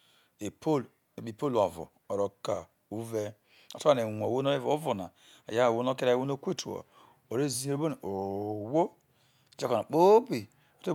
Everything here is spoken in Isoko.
poln ovo oro ke uve ote wane rue ohwo no oro evao ovo na hayo ha ohwo no o keria hayo ha ohwo no o ku etu ho ore zi bo no ooohwo eni kioko na kpobi no ote